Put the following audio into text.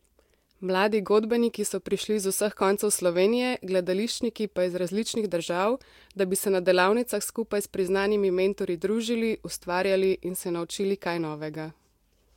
Mladi godbeniki so prišli iz vseh koncev Slovenije, gledališčniki pa iz različnih držav, da bi se na delavnicah skupaj s priznanimi mentorji družili, ustvarjali in se naučili kaj novega.